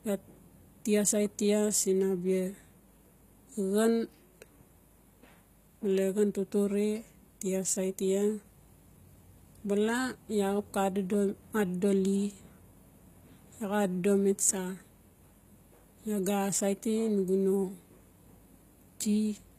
ti asaiti iaa siin abia xan male xan totore ti asaiti iaa bala iaa xap xa adodoli iaa xa adodomi tsa iaa ga asaiti nugu no itsie